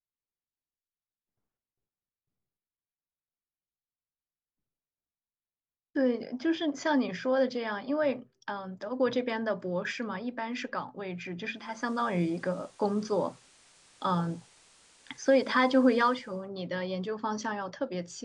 对，就是像你说的这样，因为嗯，德国这边的博士嘛，一般是岗位制，就是它相当于一个工作，嗯。所以它就会要求你的研究方向要特别契